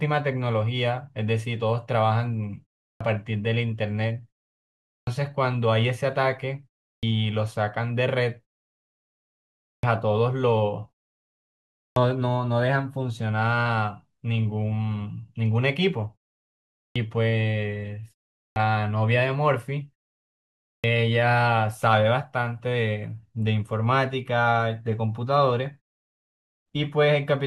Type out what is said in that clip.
última tecnología, es decir, todos trabajan partir del internet, entonces cuando hay ese ataque y los sacan de red, pues a todos los no, no, no dejan funcionar ningún, ningún equipo. Y pues la novia de Morphy, ella sabe bastante de, de informática, de computadores, y pues el